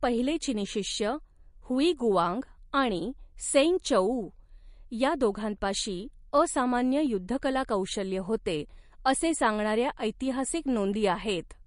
पहिले चिनी शिष्य, हुइगुआंग आणि सेंगचौऊ या दोघांपाशी असामान्य युद्धकलाकौशल्य होते असे सांगणाऱ्या ऐतिहासिक नोंदी आहेत.